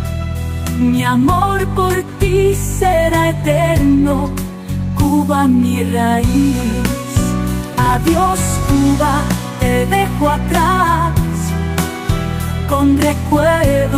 Mi amor por ti será eterno, Cuba mi raíz. Adiós Cuba, te dejo atrás. Con recuerdos